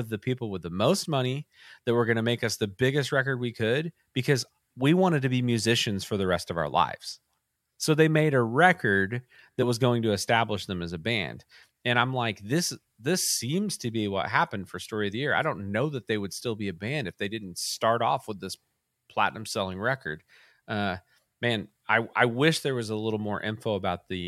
with the people with the most money that were going to make us the biggest record we could because we wanted to be musicians for the rest of our lives." So they made a record that was going to establish them as a band. And I'm like, this this seems to be what happened for Story of the Year. I don't know that they would still be a band if they didn't start off with this platinum selling record. Uh, man, I I wish there was a little more info about the